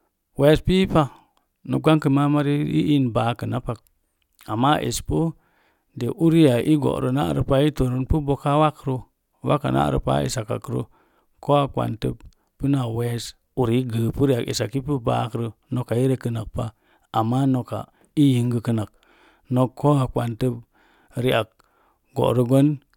Weess piipa gwankima mari i iin baakəna pak ma esbo uri i go'ro na'rə pai l torun puk boka wakro waka na'rə pa esak kou ɓantə puna wees uri i gəəpu baakrə amma noka i yingəkənnak nok kou ɓanteu ri ak bo'rəbon